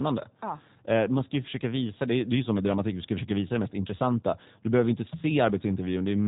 spännande. Eh, man ska ju försöka visa, det är, det är ju så med dramatik, du ska försöka visa det mest intressanta. Du behöver inte se arbetsintervjun, det är